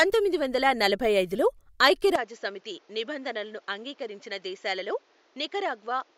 పంతొమ్మిది వందల నలభైఐదులో ఐఖ్యరాజ్యసమితి నిబంధనలను అంగీకరించిన దేశాలలో నికరాగ్వా